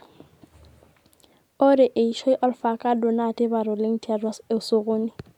ore eishoi olfakado naa tipat oleng tiatua osokoni